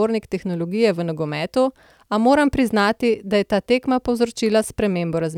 tehnologije v nogometu, a moram priznati, da je ta tekma povzročila spremembo